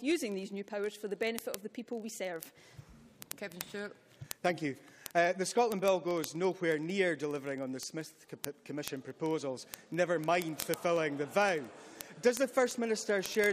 using these new powers for the benefit of the people we serve. Kevin Stewart. Thank you. Uh, the Scotland Bill goes nowhere near delivering on the Smith Commission proposals, never mind fulfilling the vow. Does the First Minister share